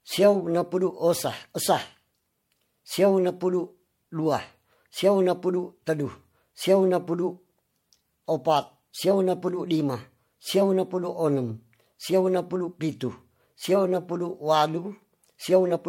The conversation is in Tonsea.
sio nepedu osa esa sio nepedu dua sio nepedu tedu sio ne pedu epat sio nepedu dima sio nepedu oneng sio nepedu pitu sio nepedu wadu sio nepedu